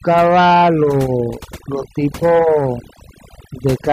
buscaba lo- los tipos de